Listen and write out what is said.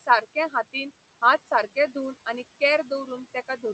सारकें हातीन हात सारके धुवन आनी केअर दवरून तेका